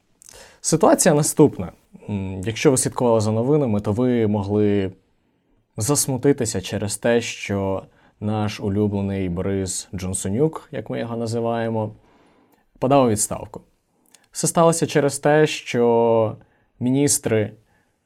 ситуація наступна. Якщо ви слідкували за новинами, то ви могли засмутитися через те, що наш улюблений Борис Джонсонюк, як ми його називаємо, подав у відставку. Це сталося через те, що міністри, е,